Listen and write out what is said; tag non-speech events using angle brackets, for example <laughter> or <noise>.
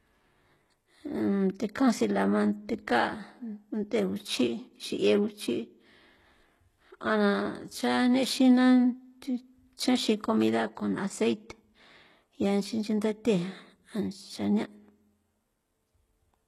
<hesitation> thikasila mantheka nte guchi xi'ie guchi a na cha nexinan thu chaxina comida con aceite ya nchi nchi ndathe jan jan xania'.